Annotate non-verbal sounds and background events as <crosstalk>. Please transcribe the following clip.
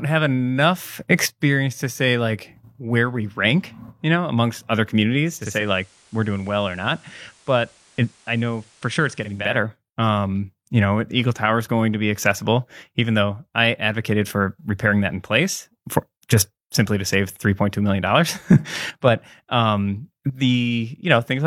have enough experience to say like where we rank, you know, amongst other communities to say like we're doing well or not. But it, I know for sure it's getting better. Um, you know, Eagle Tower is going to be accessible, even though I advocated for repairing that in place for just simply to save $3.2 million. <laughs> but um, the, you know, things